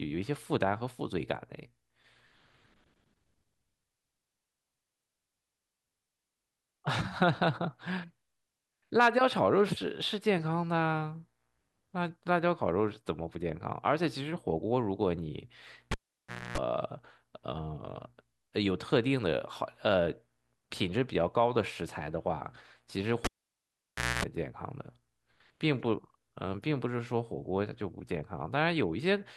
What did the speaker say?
有有一些负担和负罪感的。辣椒炒肉是是健康的啊，辣辣椒烤肉是怎么不健康？而且其实火锅，如果你果呃有特定的好呃品质比较高的食材的话，其实火很健康的，并不嗯、呃并不是说火锅它就不健康。当然有一些